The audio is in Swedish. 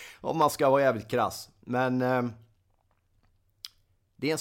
Om man ska vara jävligt krass. Men det är en